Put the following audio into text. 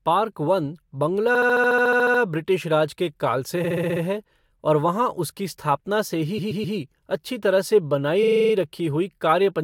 park वन बंगला British राज के काल से है और वहाँ उसकी स्थापना से ही अच्छी तरह से बनाई रखी हुई कार्य